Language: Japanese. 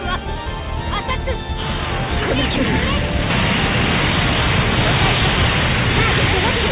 飛び距離